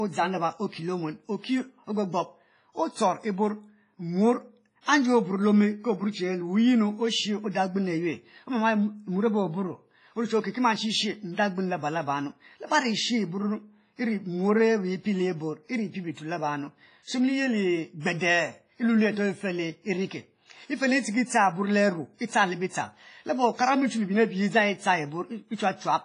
oki le omuen ogbobgbob otorr ibor muor ende oburo le me le wuyinu oshie odang agbenu ayue oma mal muor abe oburo orue che oke ki ma she she ndang gnenu laba laba laba eri she muor eripie bituel labanu se emi liyeh gbede elue lue areto ifele iri ke ife le iri ki tchar ibono le oruo itchar le bitchan laba okara omi chu le binyin abi dzang epia bom echuab chuab